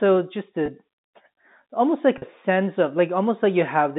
just the almost like a sense of like almost like you have